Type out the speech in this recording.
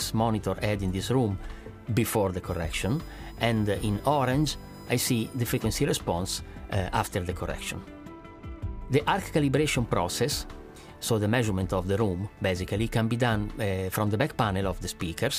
monitor had in this room before the correction and in orange I see the frequency response uh, after the correction. The arc calibration process, so the measurement of the room, basically, can be done uh, from the back panel of the speakers